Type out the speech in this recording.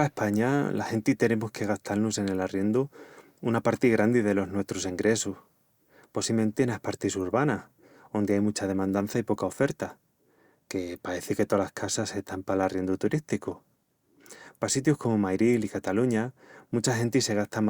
España, la genti tenemus que gastal-nus en el arriendu una parti grandi delos nuestrus engressus, possimenti enas partis urbanas, ondi ai mucha demandança i poca oferta, que paeci que tolas casas están pal arriendu turísticu. Pa sitius comu Mairil i Cataluña, mucha genti se gasta más